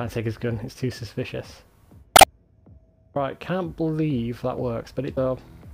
take his gun, it's too suspicious. Right, can't believe that works, but it so...